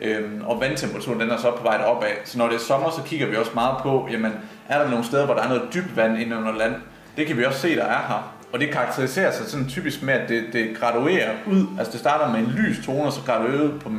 øhm, og vandtemperaturen den er så på vej opad. Så når det er sommer, så kigger vi også meget på, jamen, er der nogle steder, hvor der er noget dybt vand ind under land. Det kan vi også se, der er her. Og det karakteriserer sig sådan typisk med, at det, det graduerer ud. Altså det starter med en lys tone, og så graduerer ud på